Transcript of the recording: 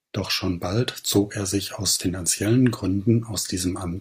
Doch schon bald zog er sich aus finanziellen Gründen aus diesem Amt